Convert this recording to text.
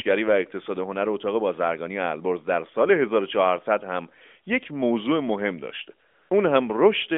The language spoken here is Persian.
و اقتصاد هنر اتاق بازرگانی البرز در سال 1400 هم یک موضوع مهم داشته اون هم رشد